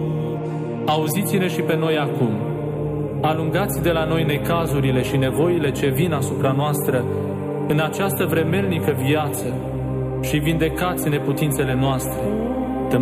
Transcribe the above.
Auziți-ne și pe noi acum. Alungați de la noi necazurile și nevoile ce vin asupra noastră în această vremelnică viață și vindecați neputințele noastre,